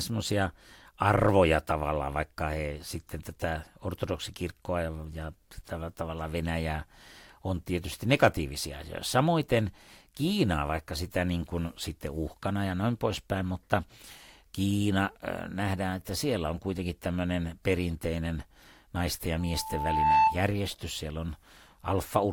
semmoisia arvoja tavallaan, vaikka he sitten tätä ortodoksikirkkoa ja, ja tavalla Venäjää on tietysti negatiivisia asioita. Samoiten Kiinaa, vaikka sitä niin kuin sitten uhkana ja noin poispäin, mutta Kiina, nähdään, että siellä on kuitenkin tämmöinen perinteinen naisten ja miesten välinen järjestys. Siellä on Alfa